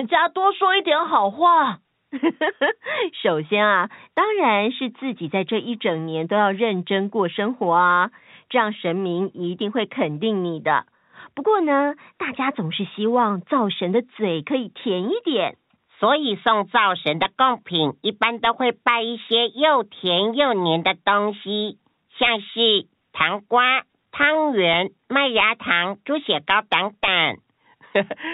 家多说一点好话。首先啊，当然是自己在这一整年都要认真过生活啊，这样神明一定会肯定你的。不过呢，大家总是希望灶神的嘴可以甜一点，所以送灶神的贡品一般都会拜一些又甜又黏的东西，像是糖瓜、汤圆、麦芽糖、猪血糕等等。